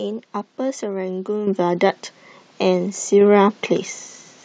Plain Upper Serangoon Viaduct and Sireh Place